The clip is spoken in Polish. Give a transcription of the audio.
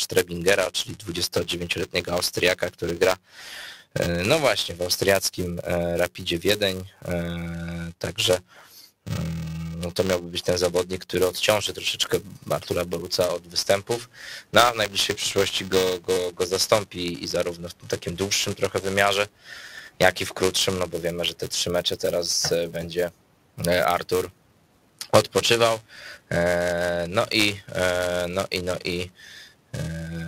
Strebingera, czyli 20 29-letniego Austriaka, który gra e, no właśnie w austriackim e, Rapidzie Wiedeń. E, także mm, no to miałby być ten zawodnik, który odciąży troszeczkę Artura Boruca od występów, no a w najbliższej przyszłości go, go, go zastąpi i zarówno w tym takim dłuższym trochę wymiarze, jak i w krótszym, no bo wiemy, że te trzy mecze teraz będzie Artur odpoczywał. No, no i no i no i